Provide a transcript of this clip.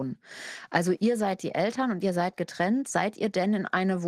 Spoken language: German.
Also ihr seid die Eltern und ihr seid getrennt. Seid ihr denn in eine